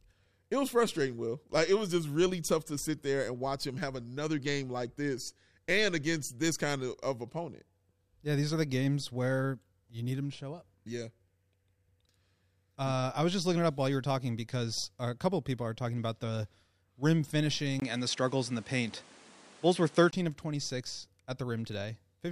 it was frustrating, Will. Like it was just really tough to sit there and watch him have another game like this and against this kind of, of opponent. Yeah, these are the games where you need them to show up. Yeah. Uh, I was just looking it up while you were talking because a couple of people are talking about the rim finishing and the struggles in the paint. Bulls were 13 of 26 at the rim today,